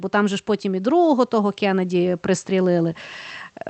бо там же ж потім і другого того Кеннеді пристрілили.